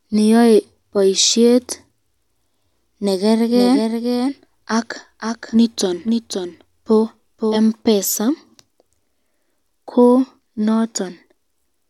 neyoe boisyet nekerken ak oraniton nebo mpesa ko noton